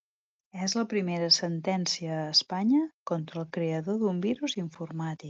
És la primera sentència a Espanya contra el creador d'un virus informàtic.